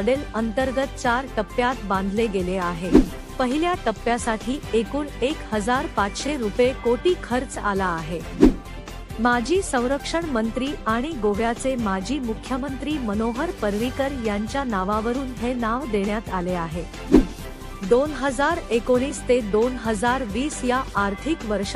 model अंतर्गत चार टप्प्यात बांधले गेले आहे पहिल्या टप्प्यासाठी एकूण एक हजार पाचशे रुपये कोटी खर्च आला आहे माजी संरक्षण मंत्री आणि गोव्याचे माजी मुख्यमंत्री मनोहर पर्रीकर यांच्या नावावरून हे नाव देण्यात आले आहे दोन हजार एकोणीस ते दोन हजार वीस या आर्थिक वर्षात